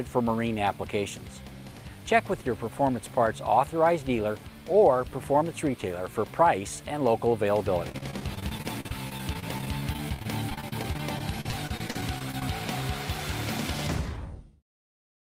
for marine applications. Check with your Performance Parts authorized dealer or performance retailer for price and local availability.